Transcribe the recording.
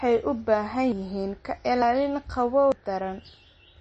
waxay u baahan yihiin ka ilaalin qabow daran.